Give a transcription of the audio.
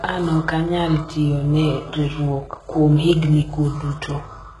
an ok anyal tiyo ne riwruok kuom higni go duto